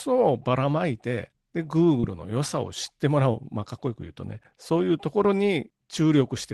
末をばらまいて、で、Google の良さを知ってもらう。まあかっこよく言うとね、そういうところに注力して